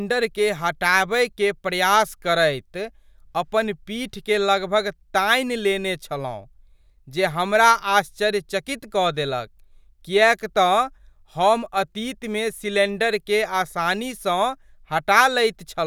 सिलिण्डरकेँ हटाबय के प्रयास करैत अपन पीठ के लगभग तानि लेने छलहुँ जे हमरा आश्चर्यचकित कऽ देलक किएक तँ हम अतीतमे सिलिण्डरकेँ आसानीसँ हटा लैत